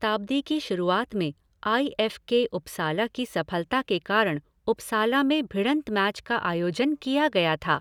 शताब्दी की शुरुआत में आई एफ़ के उपसाला की सफलता के कारण उपसाला में भिड़ंत मैच का आयोजन किया गया था।